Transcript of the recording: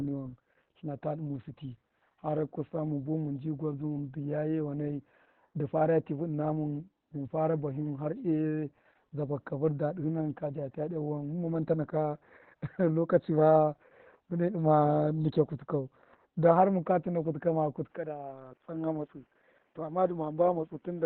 gharahoniwan tlṫna ta dṫmosṫ ti hai kusan mun buwun mun bi gwarzdṫwun dṫ yaye wanai di fara tṫvṫ ṫna mun mun fara bihiyu har ezabakṫ kavṫr da dṫhṫnan kaja tu dyahu wanai mumma munta naka lokachi ba mune dṫme nikya kutu kau dan har munka tuna kutṫ kama kutṫ da tsan ghametsṫ to amma dṫme hamba ghama tsu tun